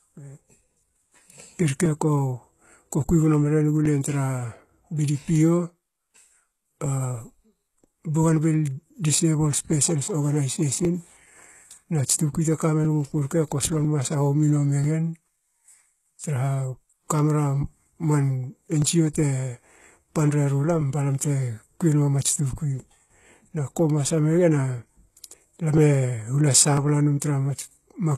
Irke ko- ko kui gnomre nugu len tra bdpo. bougainville disables persons organisation nats tukui teka me nguku rke ko slon masa hominua megen traha kamera man ngo te fund rerulam alame mlo sabla num tra mats